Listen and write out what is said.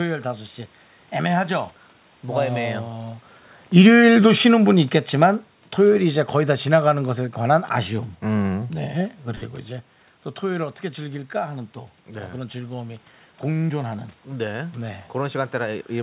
토요일 5시 애매하죠 뭐가 어, 애매해요 일요일도 쉬는 분이 있겠지만 토요일이 이제 거의 다 지나가는 것에 관한 아쉬움 음. 네 그리고 이제 또 토요일을 어떻게 즐길까 하는 또 네. 그런 즐거움이 공존하는 네. 네. 그런 시간대라 이